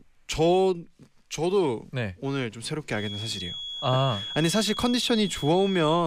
저 저도 네. 오늘 좀 새롭게 알게 된 사실이에요. 아. 아니 사실 컨디션이 좋아면